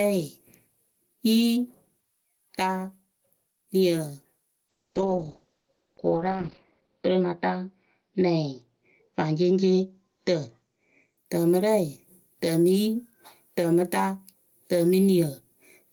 Rɛyɩ, yi, ta, niǝ. tʊʊ, kʊraŋ, pǝrɩmata nɛŋ, faŋceŋceŋ, tǝ. tǝ mɨ rɛŋ, tǝ mɨ yi, tǝ mɨ ta, tǝ mɨ niǝ,